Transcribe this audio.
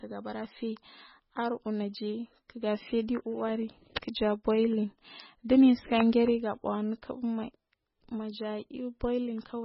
kuga bur fe aruu na najaye kiya fedi uuna keja bo uling diya tsika gariga bouh nikb mai maja iayu bouling kaway